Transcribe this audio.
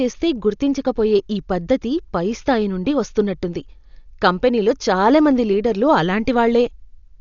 పనిచేస్తే గుర్తించక పోయే ఈ పద్ధతి పై స్థాయి నుండి వస్తున్నట్టుంది, కంపెనీలో చాలా మంది లీడర్లు అలాంటివాళ్ళే.